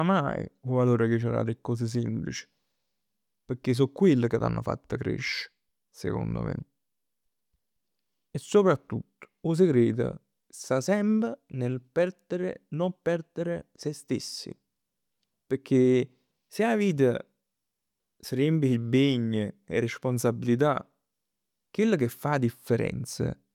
maje 'o valore che c' 'a dato 'e cose semplici. Pecchè so quelle che t'hann fatto crescere secondo me. E soprattutto 'o segreto sta semp nel perdere, non perdere sè stessi. Pecchè se 'a vita si riempie 'e impegni, 'e responsabilità, chell che fa 'a differenz